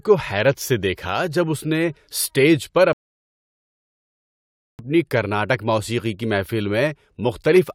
کو حیرت سے دیکھا جب اس نے اسٹیج پر اپنی کرناٹک موسیقی کی محفل میں مختلف